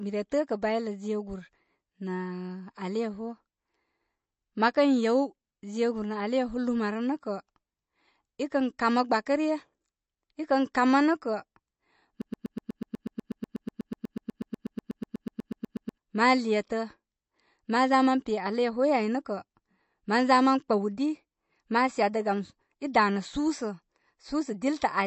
mi re tə'ə' kə baylə jegur na alaiyaho ma kən yew jegur nə alaiyaho luumarə kə i kən kamə gbakəryə i kan kamə nə' kə, ma letə, ma za pe alaiyahoi ai nə kə mən maza mə kpəwdi ma shadə gam i danə susə, susə, diltə